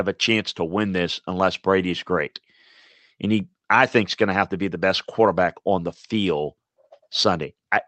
a chance to win this unless Brady's great. And he I think is going to have to be the best quarterback on the field Sunday. I,